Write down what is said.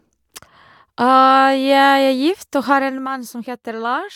Jeg er gift og har en mann som heter Lars.